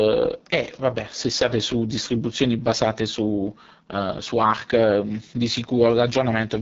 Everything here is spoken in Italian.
Eh, e vabbè, se siete su distribuzioni basate su, eh, su Arc, mm, di sicuro l'aggiornamento